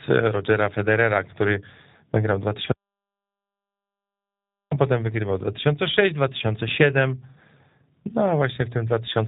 Rogera Federera, który wygrał 2003, potem wygrywał 2006, 2007. No a właśnie w tym 2005